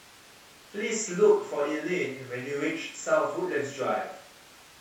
please look for Ellyn when you reach South Woodlands Drive